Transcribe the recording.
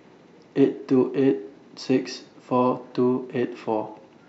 eight two eight six four two eight four